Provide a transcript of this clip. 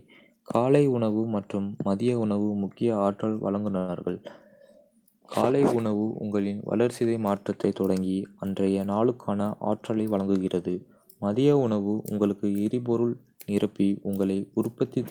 காலை உணவு மற்றும் மதிய உணவு முக்கிய ஆற்றல் வழங்குநர்கள். காலை உணவு உங்களின் வளர்சிதை மாற்றத்தைத் தொடங்கி, அன்றைய நாளுக்கான ஆற்றலை வழங்குகிறது, மதிய உணவு உங்களுக்கு எரிபொருள் நிரப்பி உங்களை உற்பத்தித்